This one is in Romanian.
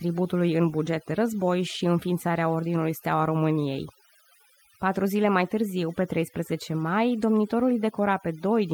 tributului în buget de război și înființarea Ordinului Steaua României. Patru zile mai târziu, pe 13 mai, domnitorul îi decora pe doi